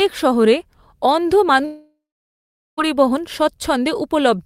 অনেক শহরে অন্ধ মানুষদের গণপরিবহন স্বচ্ছন্দে উপলব্ধ।